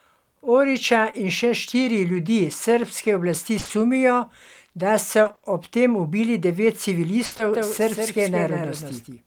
Orića in še štiri ljudi srbske oblasti sumijo, da so ob tem ubili devet civilistov srbske narodnosti.